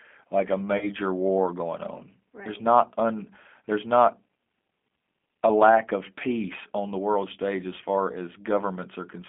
like a major war going on. Right. There's not un there's not a lack of peace on the world stage as far as governments are